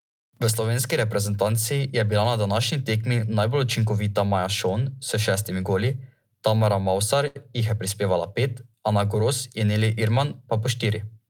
V slovenski reprezentanci je bila na današnji tekmi najbolj učinkovita Maja Šon s šestimi goli, Tamara Mavsar jih je prispevala pet, Ana Gros in Neli Irman pa po štiri.